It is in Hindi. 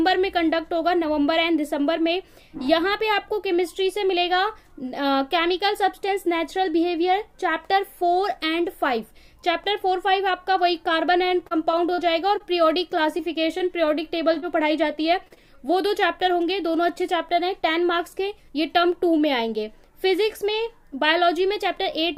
में कंडक्ट होगा नवंबर एंड दिसंबर में यहाँ पे आपको केमिस्ट्री से मिलेगा chemical substance natural behaviour chapter four and five chapter four five आपका वही कार्बन एंड कंपाउंड हो जाएगा और प्रियोडिक क्लासिफिकेशन प्रियोडिक टेबल जो पढ़ाई जाती है वो दो चैप्टर होंगे दोनों अच्छे चैप्टर हैं टेन मार्क्स के ये टर्म टू में आएंगे फिजिक्स में बायोलॉजी में चैप्टर एट